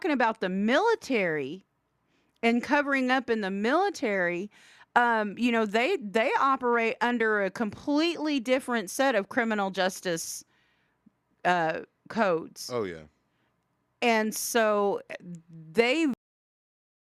about the military and covering up in the military um, you know they they operate under a completely different set of criminal justice uh, codes oh yeah and so they